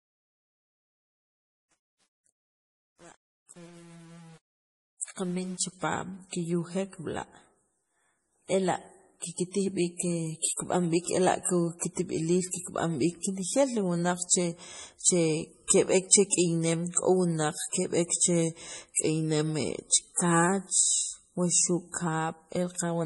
pex xaqara' li iik la' ki kamin chipaam kiyujek b'la' ela' kiktij b'iik kikb'an b'iik ela' kitib'iliil kenejeel li wunaq che keb'eek che k'iyneem k'o wunaq keb'eek che k'iyneem chakach wuxu' kaab' el